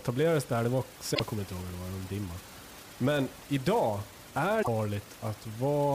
etablerades det här. Det var säkert jag kommer inte ihåg hur det var, det var en dimma. Men idag, är farligt att vara...